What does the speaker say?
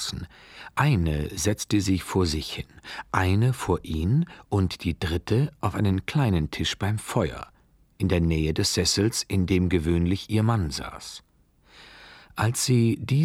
Eine setzte sich vor sich hin, eine vor ihn und die dritte auf einen kleinen Tisch beim Feuer, in der Nähe des Sessels, in dem gewöhnlich ihr Mann saß. Als sie